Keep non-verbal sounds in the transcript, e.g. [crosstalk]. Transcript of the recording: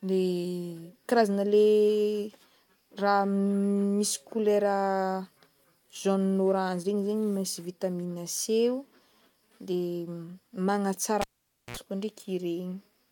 le [hesitation] karazana le [hesitation] raha [hesitation] misy kolera [hesitation] jaune oranzy regny zegny misy vitamine C o de m- magnatsara koa ndreky iregny